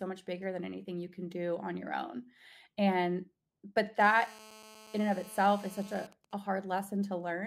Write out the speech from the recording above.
so much bigger than anything you can do on your own. And, but that in and of itself is such a, a hard lesson to learn.